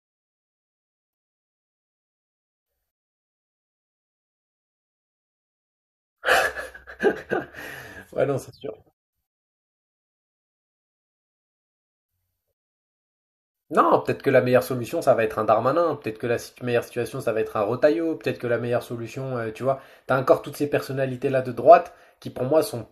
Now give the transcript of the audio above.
Ouais, non, c'est sûr. Non, peut-être que la meilleure solution, ça va être un Darmanin, peut-être que la si- meilleure situation, ça va être un Retailleau, peut-être que la meilleure solution, euh, tu vois, t'as encore toutes ces personnalités-là de droite qui pour moi sont